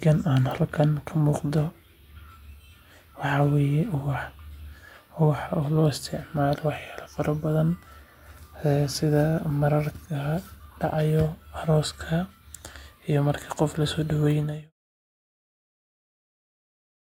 halkan ka muuqdo waxaa waye wax loo isticmaalo waqtiya badan sida mararka aroos jiraan ama marka qof dinto.